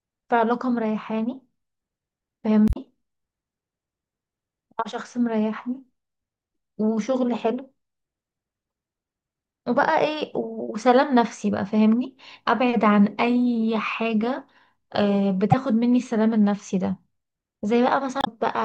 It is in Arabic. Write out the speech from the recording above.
في علاقة مريحاني فاهمني مع شخص مريحني وشغل حلو وبقى ايه وسلام نفسي بقى فاهمني أبعد عن أي حاجة آه، بتاخد مني السلام النفسي ده زي بقى مثلا بقى